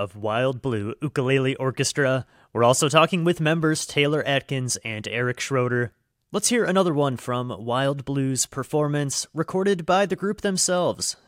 of Wild Blue Ukulele Orchestra. We're also talking with members Taylor Atkins and Eric Schroeder. Let's hear another one from Wild Blue's performance, recorded by the group themselves,